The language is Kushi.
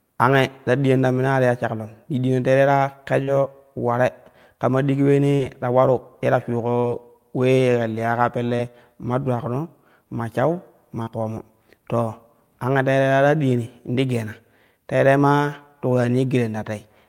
ange ta ɗuyun ta minai a ti ya shaklom, ti dina terei ta kajyo ulare kama digi uleene ta ukn ye ta shuuke ule ke liya ka pelle ma dulakno, ma shau, ma ƙoomo to ange teere taraa diyani ti geena teerai maa ti ku yaanii geren ta tei